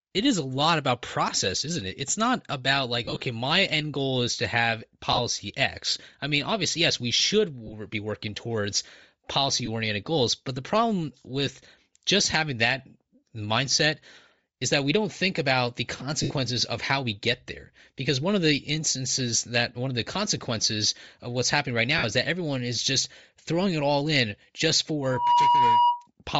it is a lot about process, isn't it? It's not about like, okay, my end goal is to have policy X. I mean, obviously, yes, we should be working towards policy oriented goals, but the problem with just having that mindset is that we don't think about the consequences of how we get there. Because one of the instances that one of the consequences of what's happening right now is that everyone is just throwing it all in just for particular